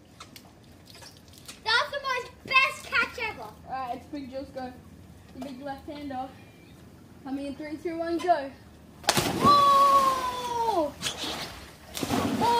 That's the most best catch ever. Alright, it's Big Jules go. The big left hand off. Coming in 3, 2, 1, go. Oh!